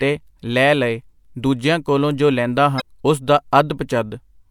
ਲੈ ਲਏ - ਦੂਜਿਆਂ ਕੋਲੋਂ ਜੋ ਲੈਂਦਾ ਹਾਂ, ਉਸ ਦਾ ਅੱਧ-ਪਚੱਧ.